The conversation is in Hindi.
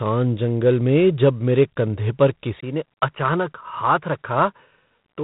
जंगल में जब मेरे कंधे पर किसी ने अचानक हाथ रखा तो